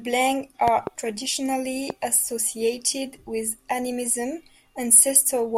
Blang are traditionally associated with animism, ancestor